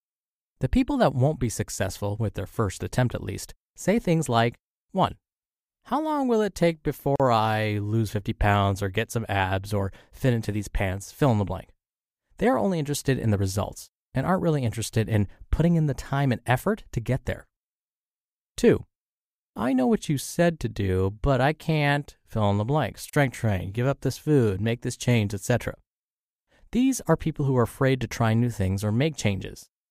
The people that won't be successful with their first attempt, at least, say things like 1 how long will it take before I lose 50 pounds or get some abs or fit into these pants? Fill in the blank. They are only interested in the results and aren't really interested in putting in the time and effort to get there. Two, I know what you said to do, but I can't fill in the blank, strength train, give up this food, make this change, etc. These are people who are afraid to try new things or make changes,